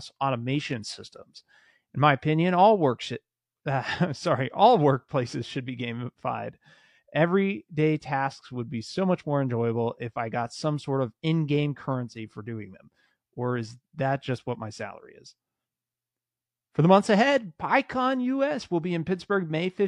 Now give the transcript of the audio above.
automation systems. In my opinion, all work sh- uh, sorry, all workplaces should be gamified. Everyday tasks would be so much more enjoyable if I got some sort of in game currency for doing them. Or is that just what my salary is? For the months ahead, PyCon US will be in Pittsburgh May